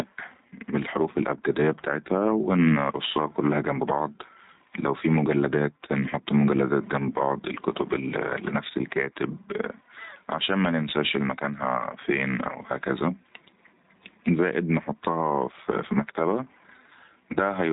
والحروف الأبجدية بتعتها ونرصها كلها جمب بعض لو في مجلدات نحط المجلدات جمب بعض الكتب لنفس الكاتب عشان مننساش مكانها فين او هكزا زائد نحطها في مكتبة دا هاي